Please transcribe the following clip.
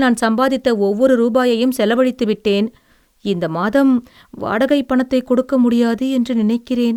நான் சம்பாதித்த ஒவ்வொரு ரூபாயையும் செலவழித்துவிட்டேன். இந்த மாதம் வாடகைப் பணத்தைக் கொடுக்க முடியாது என்று நினைக்கிறேன்.